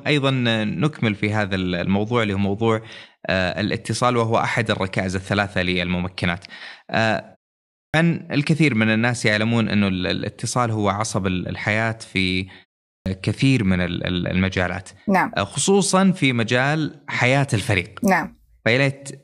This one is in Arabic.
ايضا نكمل في هذا الموضوع اللي هو موضوع آه، الاتصال وهو احد الركائز الثلاثه للممكنات آه، طبعا الكثير من الناس يعلمون انه الاتصال هو عصب الحياه في آه، كثير من المجالات نعم. خصوصا في مجال حياه الفريق نعم فيا ليت